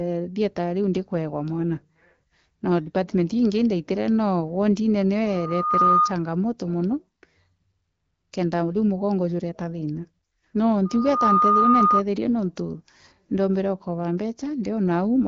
theatre riu ndikuegwa mwana na department iinge ndaitere no woodine nio eretere changamoto mono kenda rio mugongo jureeta thiina no ntioga itantetherie neentetherie niontu ndoombere ukoba mbera ndi o nau